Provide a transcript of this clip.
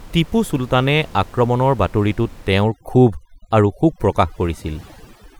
টিপু চুলতানে আক্ৰমণৰ বাতৰিটোত তেওঁৰ ক্ষোভ আৰু শোক প্ৰকাশ কৰিছিল।